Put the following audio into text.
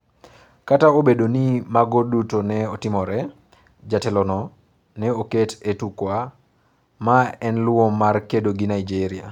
Kata obedo ni mago duto ne otimore, jatelono ne oket e tukwa ma ne luwo mar kedo gi Nigeria.